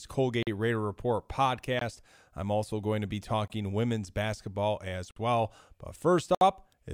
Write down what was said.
Colgate Raider Report podcast. I'm also going to be talking women's basketball as well. But first up,